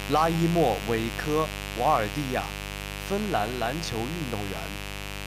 拉伊莫·韦科·瓦尔蒂亚，芬兰篮球运动员。